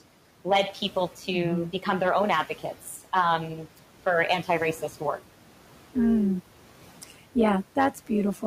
led people to mm. become their own advocates um, for anti racist work. Mm. Yeah, that's beautiful.